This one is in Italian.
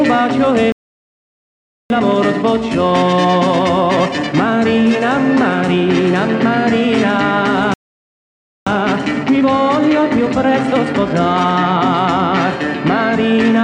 bacio e l'amor sbocciò. Marina, Marina, Marina, mi voglio più presto sposare. Marina,